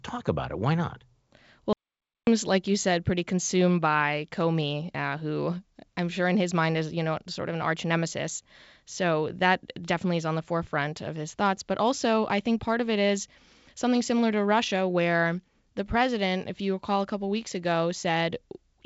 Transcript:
talk about it. Why not? Well, seems, like you said, pretty consumed by Comey, uh, who I'm sure in his mind is, you know, sort of an arch nemesis. So that definitely is on the forefront of his thoughts. But also, I think part of it is something similar to Russia, where the president, if you recall a couple weeks ago, said,